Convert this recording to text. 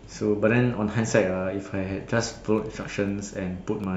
so but then on hindsight ah if I had just followed instructions and put my